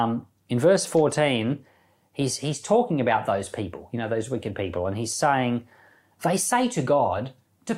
um, in verse 14, he's, he's talking about those people, you know, those wicked people. And he's saying, They say to God,